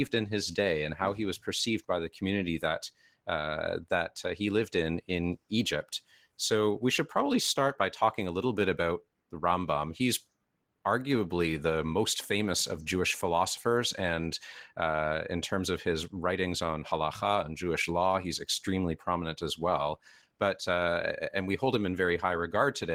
in his day and how he was perceived by the community that uh, that uh, he lived in in Egypt. So we should probably start by talking a little bit about the Rambam. He's arguably the most famous of Jewish philosophers, and uh, in terms of his writings on halacha and Jewish law, he's extremely prominent as well but uh, and we hold him in very high regard today